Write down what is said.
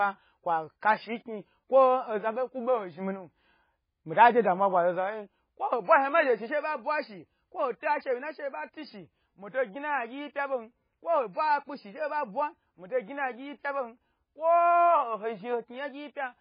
kwa kashi nkni kwo oza bo ko boho zhni mi nu mita je damuwa bwa nzaho zaho yi yin kwo ho bwa shama zhe shi she ho bwa shi kwo ho hu ha shiwi na she ho ba ti shi mito gni na yan gyi yi pma bon kwo ho bwa akpa shi she ho ba bwa ma to gni na yan gyi yi pya bon kwo ho zhi kni yan gyi yi pya